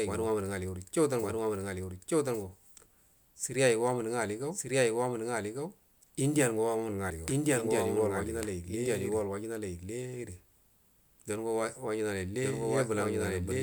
yugo wanu wamunu nga aligauru jau daugo sirin ya yugo wamunu nga aligan indian go wamunu nga aligau indian yugo wel wajinalai ledu dango wajinalai bəla ngadan burni